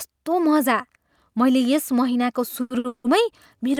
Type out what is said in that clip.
कस्तो मजा! मैले यस महिनाको सुरुमै मेरो